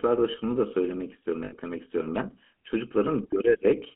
şunu da söylemek istiyorum, eklemek istiyorum ben. Çocukların görerek,